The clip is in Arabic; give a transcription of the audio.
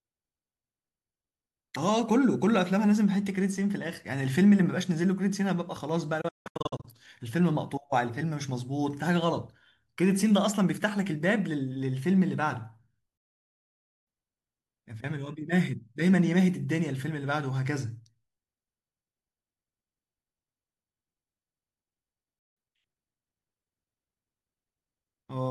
اه كله كله افلامها لازم حته كريدت سين في الاخر يعني الفيلم اللي ما بقاش نازل له كريدت سين انا ببقى خلاص بقى لا، في حاجة غلط الفيلم مقطوع الفيلم مش مظبوط في حاجة غلط كريدت سين ده اصلا بيفتح لك الباب لل... للفيلم اللي بعده يعني فاهم اللي هو بيمهد دايما يمهد الدنيا الفيلم اللي بعده وهكذا